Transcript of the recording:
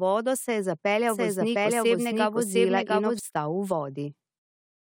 vodo se je zapeljal voznik osebnega vozila in obstal v vodi.